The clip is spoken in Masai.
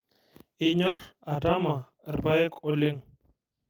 Inyor atama lpayeg oleng